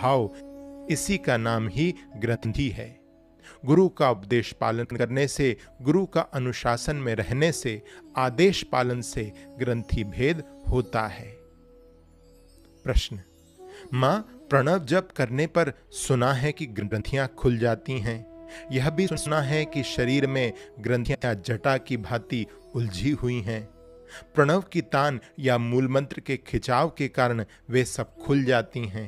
भाव इसी का नाम ही ग्रंथि है गुरु का उपदेश पालन करने से गुरु का अनुशासन में रहने से आदेश पालन से ग्रंथि भेद होता है प्रश्न मां प्रणव जप करने पर सुना है कि ग्रंथियां खुल जाती हैं यह भी सुना है कि शरीर में ग्रंथियां जटा की भांति उलझी हुई हैं प्रणव की तान या मूल मंत्र के खिंचाव के कारण वे सब खुल जाती हैं